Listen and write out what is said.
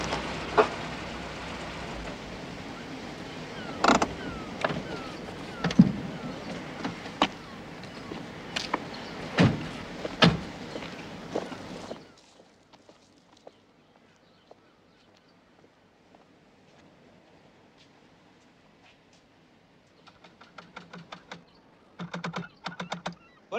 What